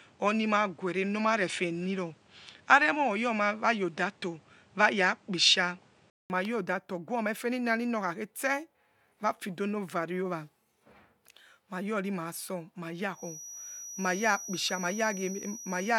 onimaguere ma refeniro aremie oyoma wayiodato wa yakpisha ayiodato efaninanina okha khese mafidono vare owa mayorimaso mayakpisha maya